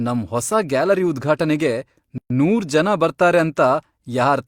ನಮ್ ಹೊಸ ಗ್ಯಾಲರಿ ಉದ್ಘಾಟನೆಗೆ ನೂರ್ ಜನ ಬರ್ತಾರೆ ಅಂತ ಯಾರ್ತಾನೇ